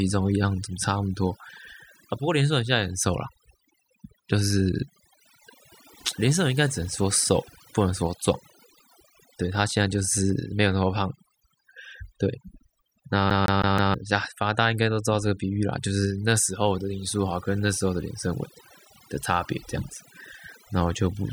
体重一样，怎么差那么多啊？不过连胜文现在很瘦了，就是连 胜文应该只能说瘦，不能说壮。对他现在就是没有那么胖，对，那呀，反正大家应该都知道这个比喻啦，就是那时候的林书豪跟那时候的脸色纹的差别这样子，那我就不